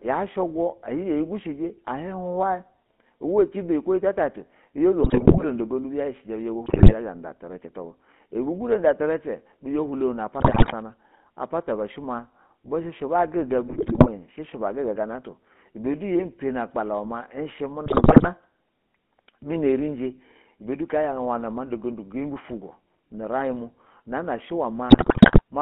yayshɛ ugu a hin gushɛji hin un hawi a hin jita a yabi kojita utatatu. Bizha bizha nuda gudu bazha nudo tricɛ tu bu abizhɛ na da tricɛ bi zha ba hulo nano apata sasa na, apata ba shɛ ma bushɛ baguga butuzalyi shɛ ba guga gana ato o ibɛ du yu pani apkala ushɛ muna bana muna rɛjɛ ibɛ da ka ya ma wara ma da ugudu ga bɛ ufu go ru uran mu muna